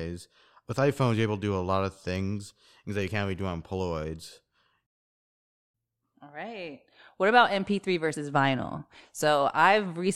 With iPhones, you're able to do a lot of things, things that you can't really do on Polaroids. All right. What about MP3 versus vinyl? So I've